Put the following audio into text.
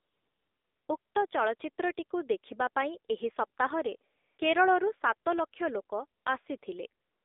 ଉକ୍ତ ଚଳଚ୍ଚିତ୍ରଟିକୁ ଦେଖିବା ପାଇଁ ଏହି ସପ୍ତାହରେ କେରଳରୁ ସାତ ଲକ୍ଷ ଲୋକ ଆସିଥିଲେ ।